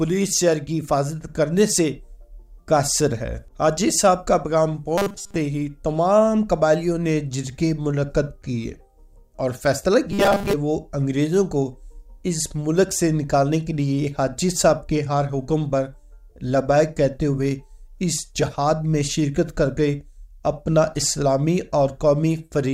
police शहर की हिफाजत करने से कासर है हाजी साहब का पैगाम पहुंचते ही तमाम कबालियों ने जिरके मुनद किए और फैसला किया कि वो अंग्रेज़ों को इस मुल्क से निकालने के लिए हाजी साहब के हर हुक्म पर लबैक कहते हुए इस जहाद में शिरकत करके अपना इस्लामी और कौमी फरीज़ा